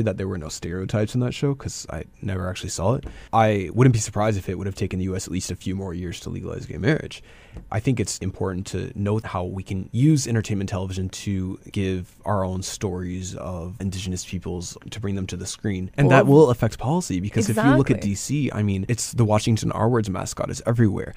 that there were no stereotypes in that show because I never actually saw it. I wouldn't be surprised if it would have taken the US at least a few more years to legalize gay marriage. I think it's important to note how we can use entertainment television to give our own stories of indigenous peoples to bring them to the screen. And that will affect policy because exactly. if you look at DC, I mean, it's the Washington R Words mascot is everywhere.